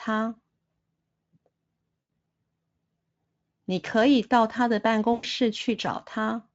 他。你可以到他的办公室去找他。